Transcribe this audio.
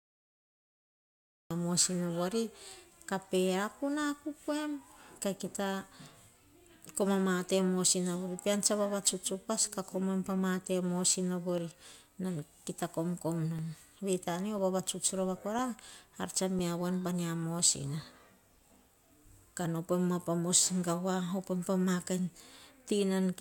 mosina vori, ka pe rapun a kuk em. Ka kita kom a ma te mosina vori, pean tsa vavatuts upas, ka komoen pa ma te mosina vori nan kita komkom nom. Vei ta ne, o vavatuts rova kora, ar tsa mea voan pa mia mosina. Opoim ma pa ma mos gavua, opoim pa ma kain ti, nan